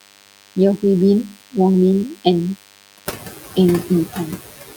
Yeo Hwee Bin Wong Ming and Eng Yee Peng